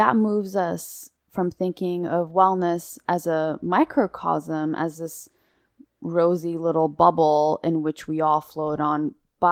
That moves us from thinking of wellness as a microcosm, as this rosy little bubble in which we all float on by